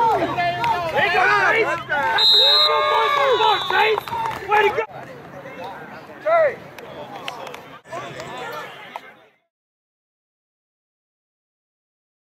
Way to go! Terry! Good game,